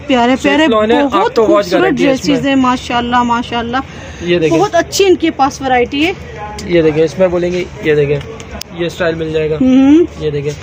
प्यारे प्यारे बहुत खूबसूरत ड्रेसेस है माशाल्लाह माशाल्लाह ये देखिए बहुत अच्छी इनके पास वैरायटी है ये देखिए इसमें बोलेंगे ये देखिए ये स्टाइल मिल जाएगा हम्म। ये देखिए